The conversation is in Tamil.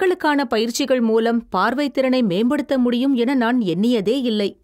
கண்களுக்கான பயிற்சிகளின் மூலம் பார்வைத்திறனை மேம்படுத்த முடியும் என நான் எண்ணியதேயில்லை.